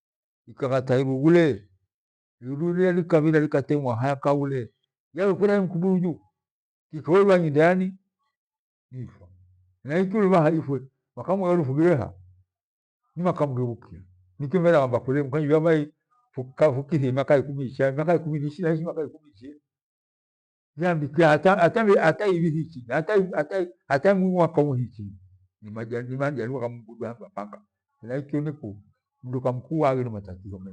ikaghata irughu lee, irughulie likakwa likatemwa haja kaghu lee, yaghekwera he mkuburuju? Nikeho nginda iya ni mpfwa hena ikyo mithaifwe, makamugha fughire ha ni makama ghebhuka. Nikyo nivenaghamba kulee, ubhekyanjia nikithie miaka ikumi ichie niichi ku nairima iishi miaka ikumi. Hata ivi thiichini hata mwaka fuu thichinyi. Nimajaliwa gah- gha Mungu du fundu apanya. Henaikyo mdu akamlewa aghire matatitho